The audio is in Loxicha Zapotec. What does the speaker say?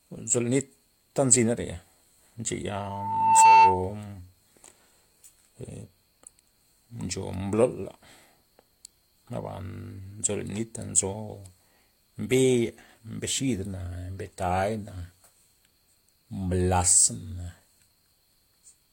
nzo lo nit ta nzina reya', ncheya nzo ncho mblol'a ma'ba nzo len nita nzo mbe, mbe xidana, mbe tay'na, mblazana,